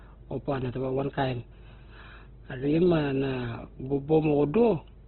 op ma ta ba wankain re ma na bobo moxodo